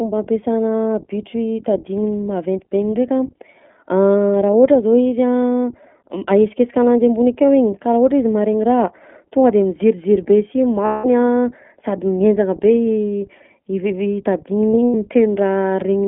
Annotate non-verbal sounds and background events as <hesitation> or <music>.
Fomba ampiasanà bitro i tadigniny maventy be igny ndraika: <hesitation> raha ohatra zao izy a m- ahesikesika ananjy ambony akeo igny karaha ohatra izy maharegny raha tonga de miziriziry be si masony a sady mihenjagna be i <hesitation> tadigniny igny miteny raha regniny